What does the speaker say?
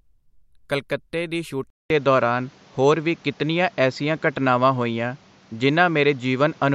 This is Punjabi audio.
ਕਲਕੱਤੇ ਦੀ ਸ਼ੂਟਿੰਗ ਦੇ ਦੌਰਾਨ ਹੋਰ ਵੀ ਕਿਤਨੀਆਂ ਐਸੀਆਂ ਘਟਨਾਵਾਂ ਹੋਈਆਂ, ਜਿਨ੍ਹਾਂ ਮੇਰੇ ਜੀਵਨ-ਅਨੁਭਵ